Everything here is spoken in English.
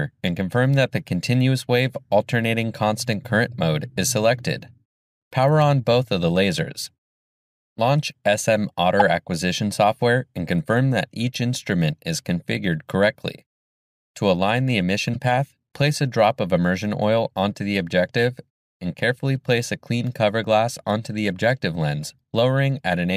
and confirm that the continuous wave alternating constant current mode is selected. Power on both of the lasers. Launch SM Otter acquisition software and confirm that each instrument is configured correctly. To align the emission path, place a drop of immersion oil onto the objective and carefully place a clean cover glass onto the objective lens, lowering at an